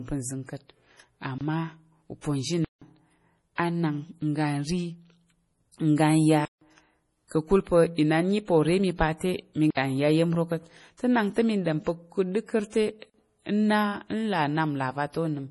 pa ng zəng kat. Amma uponzhi inan a nang ng ga ng ri, ng ga ng ya kakul pa inan nyi pa orə mə pa té mé ga ng ya iyəm ro kat. Te nang tə mə dom pa dəkər tə ng na- ng la nnap la va to onəm.